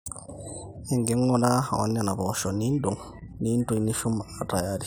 enking'ura oonena poosho niindong, niintoi nishum aatayari